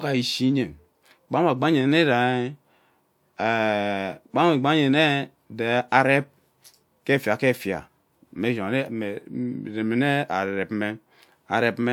ishi nnye kpa mme agba nye nye sa rep ke efia ke efia make sme inevi mme arepme